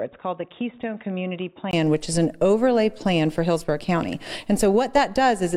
It's called the Keystone Community Plan, which is an overlay plan for Hillsborough County. And so what that does is